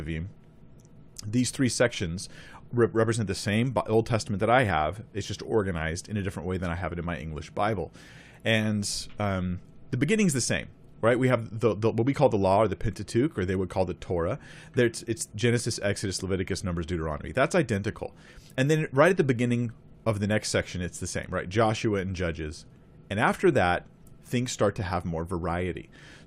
Ketuvim. These three sections represent the same Old Testament that I have. It's just organized in a different way than I have it in my English Bible, and um, the beginning's the same right? We have the, the, what we call the law or the Pentateuch, or they would call the Torah. It's, it's Genesis, Exodus, Leviticus, Numbers, Deuteronomy. That's identical. And then right at the beginning of the next section, it's the same, right? Joshua and Judges. And after that, things start to have more variety.